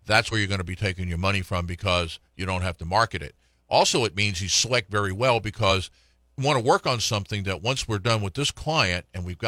That's where you're going to be taking your money from because you don't have to market it. Also, it means you select very well because want to work on something that once we're done with this client and we've